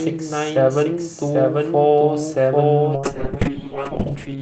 nine nine six seven two four seven one three four